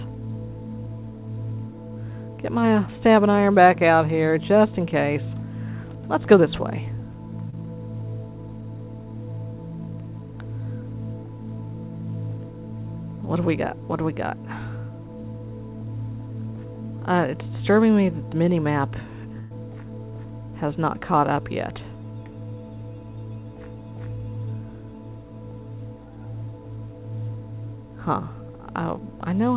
Get my uh, stabbing iron back out here, just in case. Let's go this way. What do we got? What do we got? Uh, it's disturbing me that the mini-map has not caught up yet. Huh. Oh, I know